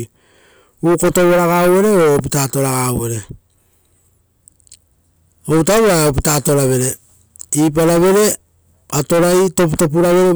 uuko tovoragaravere o opita atoravere, ovutarovu ra opita atora-vere. Iparavere, atorai, toputopuravere,